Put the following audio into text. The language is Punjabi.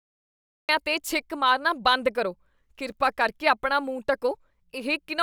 'ਤੇ ਛਿੱਕ ਮਾਰਨਾ ਬੰਦ ਕਰੋ। ਕਿਰਪਾ ਕਰਕੇ ਆਪਣਾ ਮੂੰਹ ਢੱਕੋ। ਇਹ